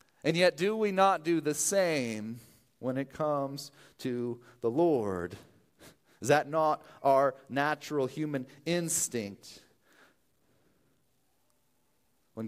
And yet, do we not do the same when it comes to the Lord? Is that not our natural human instinct? when